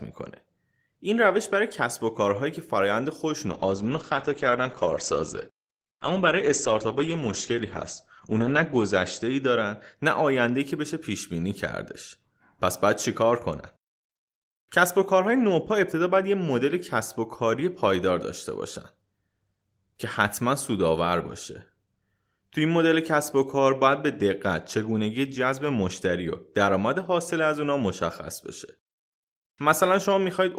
میکنه این روش برای کسب و کارهایی که فرایند خودشون آزمون و خطا کردن کارسازه اما برای استارتاپ یه مشکلی هست اونا نه گذشته ای دارن نه آینده ای که بشه پیش بینی کردش پس بعد چیکار کنن کسب و کارهای نوپا ابتدا باید یه مدل کسب و کاری پایدار داشته باشن که حتما سودآور باشه تو این مدل کسب و کار باید به دقت چگونگی جذب مشتری و درآمد حاصل از اونا مشخص بشه مثلا شما میخواید